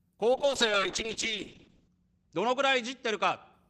高校生は1日どのぐらいいじってるか。